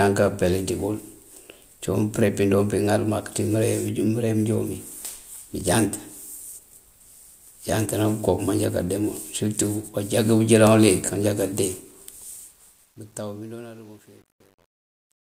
kaap pelikinëbul. cíiwun përe píŋ joompí ŋal mak ţí mëre, mëre mëënjon. Bëënjánt, bëënjánt ná bëkob maanjo já káandemël surëtu baanjangë bëënjilan uliyëk maanjákáande. Bëëntaw biijoonţ bun káfer këëfer kaloŋ, bëëntaw